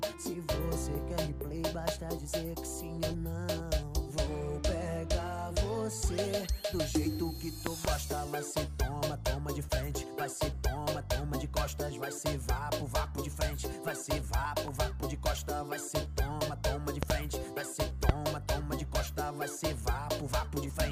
Se você quer replay, basta dizer que sim ou não Vou pegar você do jeito que tu gosta Vai se toma, toma de frente Vai se toma, toma de costas Vai se vapo, vapo de frente Vai se vapo, vapo de costa Vai se toma, toma de frente Vai se toma, toma de costa Vai se vapo, vapo de frente